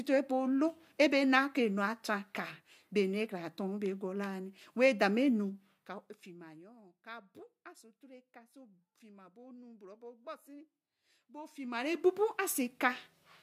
tite bo alõ ɛbe naa kɔ̃ ɛnu atorakaa beenu reka torũ ɛbe gola-ɛh we demahu ka wo ofina yor ka buñ aso tono ɛka so ofima bo nu bua bo ogbosi be ofima rebubu-a aoso ɛka